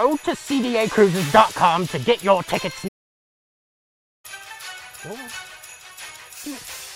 Go to cdacruises.com to get your tickets Go on. Do it.